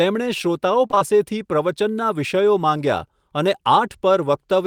તેમણે શ્રોતાઓ પાસેથી પ્રવચનનાં વિષયો માંગ્યા અને આઠ પર વક્તવ્ય